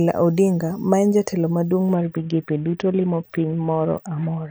Raila odinga maen jatelo maduong mar migepe duto limo piny moro amora